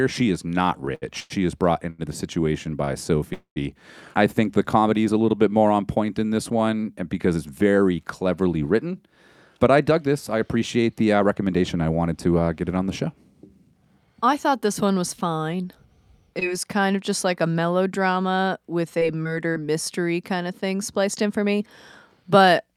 She is not rich. She is brought into the situation by Sophie. I think the comedy is a little bit more on point in this one, and because it's very cleverly written. But I dug this. I appreciate the uh, recommendation. I wanted to uh, get it on the show. I thought this one was fine. It was kind of just like a melodrama with a murder mystery kind of thing spliced in for me. But